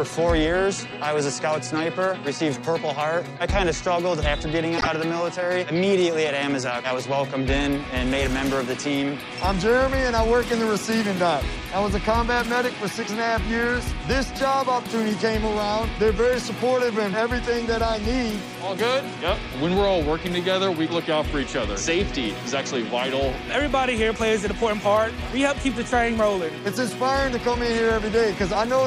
four years. I was a scout sniper, received Purple Heart. I kind of struggled after getting out of the military. Immediately at Amazon, I was welcomed in and made a member of the team. I'm Jeremy, and I work in the receiving dock. I was a combat medic for six and a half years. This job opportunity came around. They're very supportive in everything that I need. All good? Yep. When we're all working together, we look out for each other. Safety is actually vital. Everybody here plays an important part. We help keep the train rolling. It's inspiring to come in here every day because I know